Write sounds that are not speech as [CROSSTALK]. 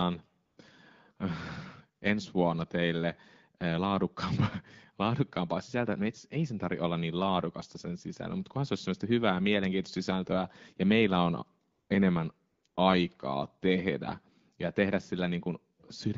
äh, ensi vuonna teille äh, laadukkaampaa, [LAUGHS] laadukkaampaa sisältöä. No itse, ei sen tarvitse olla niin laadukasta sen sisällä, mutta kunhan se olisi sellaista hyvää, mielenkiintoista sisältöä, ja meillä on enemmän aikaa tehdä, ja tehdä sillä niin kuin